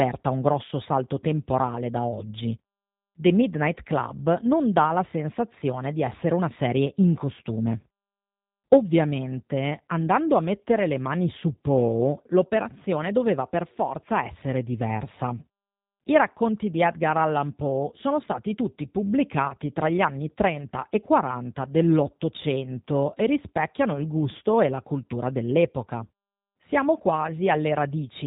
avverta un grosso salto temporale da oggi. The Midnight Club non dà la sensazione di essere una serie in costume. Ovviamente, andando a mettere le mani su Poe, l'operazione doveva per forza essere diversa, i racconti di Edgar Allan Poe sono stati tutti pubblicati tra gli anni 30 e 40 dell'Ottocento e rispecchiano il gusto e la cultura dell'epoca. Siamo quasi alle radici